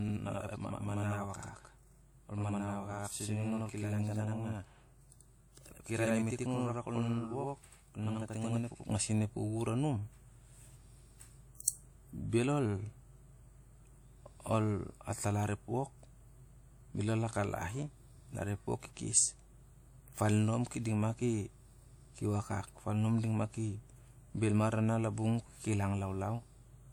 manau akak, ol manau akak sur ding ol kilangi kanak na ep kirai metik na ol rak ol wok, inau kating ona puken na i ngasia ep wuwur anum, bel ol atalar ep wok bel ol akalah i, ep woki les. Ep falinoai ding mah wakak. Bel na lar na kebong a kikiang laulau.